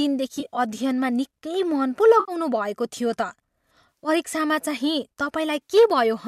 दिनदेखि अध्ययनमा निकै मन पो लगाउनु भएको थियो त। परीक्षामा चाहिँ तपाईँलाई के भयो,